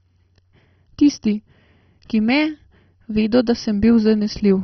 Tisti, ki me, vedo, da sem bil zanesljiv.